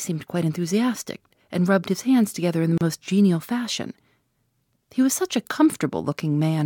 seemed quite enthusiastic, and rubbed his hands together in the most genial fashion. He was such a comfortable looking man